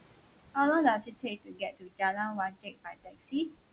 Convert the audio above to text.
how long does it take to get to Jalan Wajek by taxi